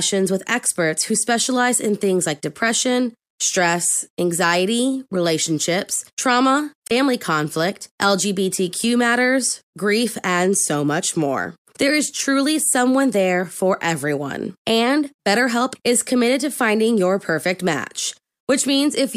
sessions with experts who specialize in things like depression stress, anxiety, relationships, trauma, family conflict, LGBTQ matters, grief, and so much more. There is truly someone there for everyone. And BetterHelp is committed to finding your perfect match, which means if